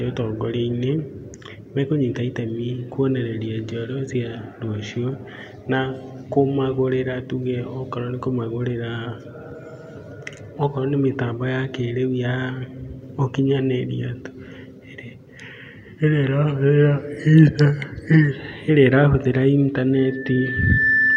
ũtongoria-inĩ me kũnyita itemi kuonereria njiarwa cia rũciũ na kũmagũrĩra tuge okorwo nĩ kũmagũrĩra okorwo nĩ mitambo ya kĩrĩu ya ũkinyanĩria çirĩa ĩrahũthĩra intaneti.